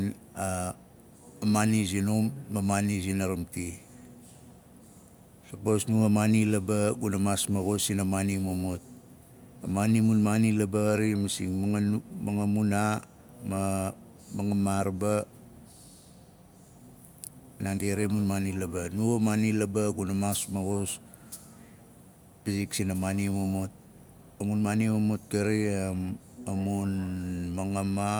a maani sinum ma maani zina ramti sapos nuwa a maani laba guna maas maxus sina maani mumut. A maani a maani laba xari masing manganunaa ma mangamaaraba naandi ari a mun maani laba. Nuwa a maani laa guna maas maxus pizik sina maani mumut em a mun mangamaaf.